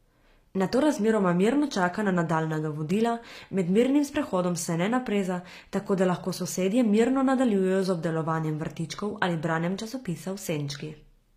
Nato razmeroma mirno čaka na nadaljnja navodila, med mirnim sprehodom se ne napreza, tako da lahko sosedje mirno nadaljujejo z obdelovanjem vrtičkov ali branjem časopisa v senčki.